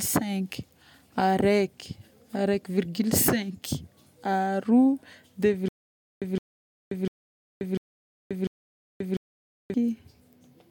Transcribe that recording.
cinq, araiky, araiky virgily cinq.yy, aroa, deux virgule cinq,